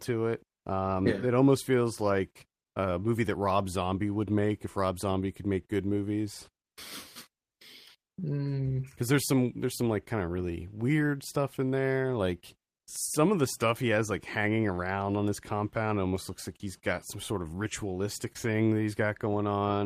to it. Um, yeah. It almost feels like a movie that Rob Zombie would make if Rob Zombie could make good movies. Mm. because there's some there's some like kind of really weird stuff in there like some of the stuff he has like hanging around on his compound almost looks like he's got some sort of ritualistic thing that he's got going on